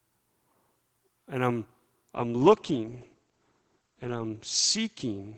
and I'm, I'm looking and I'm seeking